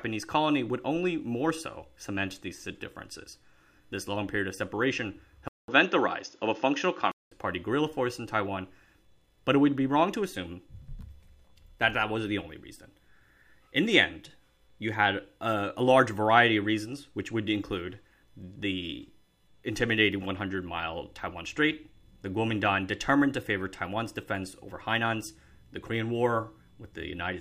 Japanese colony would only more so cement these differences. This long period of separation helped prevent the rise of a functional Communist Party guerrilla force in Taiwan, but it would be wrong to assume that that was the only reason. In the end, you had a, a large variety of reasons, which would include the intimidating 100 mile Taiwan Strait, the Kuomintang determined to favor Taiwan's defense over Hainan's, the Korean War with the United